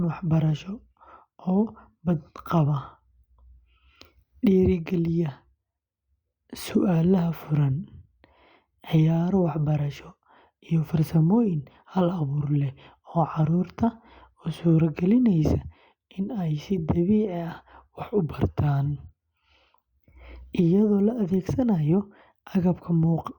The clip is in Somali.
waxbarasho oo badqaba, dhiirrigeliya su’aalaha furan, ciyaaro waxbarasho, iyo farsamooyin hal-abuur leh oo carruurta u suuragelinaya inay si dabiici ah wax u bartaan, iyadoo la adeegsanaayo agabka